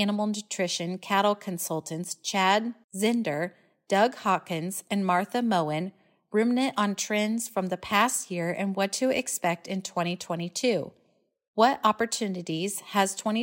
Animal Nutrition cattle consultants Chad Zehnder, Doug Hawkins, and Martha Moen ruminant on trends from the past year and what to expect in 2022. What opportunities has